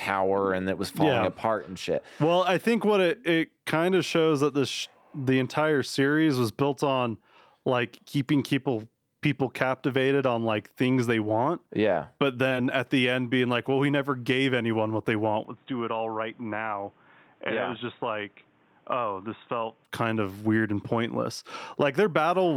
tower and it was falling yeah. apart and shit well i think what it, it kind of shows that this the entire series was built on like keeping people people captivated on like things they want. Yeah. But then at the end being like, well, we never gave anyone what they want. Let's do it all right now. And yeah. it was just like, oh, this felt kind of weird and pointless. Like their battle